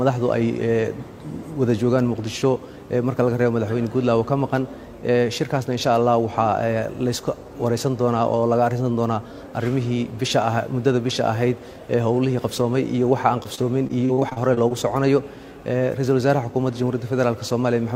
madaxdu ay eh, wada joogaan muqdisho eh, marka laga reebo madaxweyne guudlaw ka maqan shirkaasna insha allah waxaa laysku wareysan doonaa oo laga arrinsan doonaa arrimihii bisha ah muddada bisha ahayd howlihii qabsoomay iyo waxa aan qabsoomin iyo waxa hore loogu soconayo ra-iisul wasaaraha xukuumadda jamhuuriyadda federaalk soomaaliya